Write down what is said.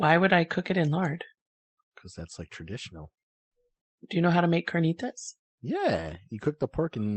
why would I cook it in lard? Because that's like traditional. Do you know how to make carnitas? Yeah, you cook the pork in,